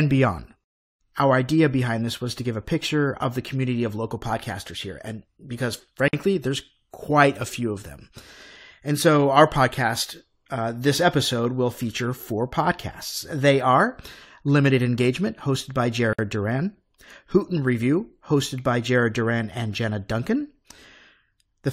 beyond our idea behind this was to give a picture of the community of local podcasters here. And because frankly, there's quite a few of them. And so our podcast, uh, this episode will feature four podcasts. They are Limited Engagement, hosted by Jared Duran, Hooten Review, hosted by Jared Duran and Jenna Duncan, The